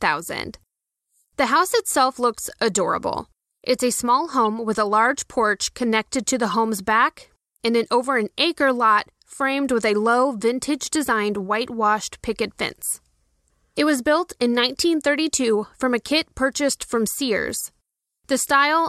10,000. The house itself looks adorable. It's a small home with a large porch connected to the home's back in an over an acre lot framed with a low, vintage designed whitewashed picket fence. It was built in 1932 from a kit purchased from Sears. The style,